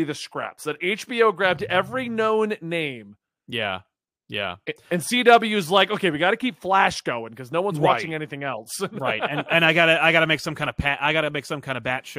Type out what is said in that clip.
the scraps that HBO grabbed every known name. Yeah. Yeah. And CW's like, okay, we got to keep Flash going because no one's right. watching anything else. right. And and I gotta I gotta make some kind of pat I gotta make some kind of bat